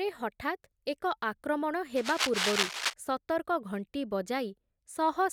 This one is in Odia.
ହଠାତ୍ ଏକ ଆକ୍ରମଣ ହେବା ପୂର୍ବରୁ, ସତର୍କ ଘଣ୍ଟି ବଜାଇ, ଶହଶହ